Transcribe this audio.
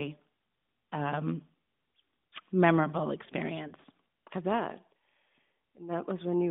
um, memorable experience. I bet. And that was when you